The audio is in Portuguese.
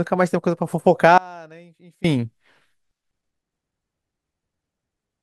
nunca mais tem uma coisa pra fofocar, Enfim,